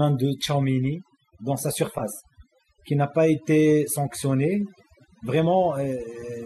main de Tchouaméni dans sa surface. qui n'a pas été sanctionné. Vraiment, euh,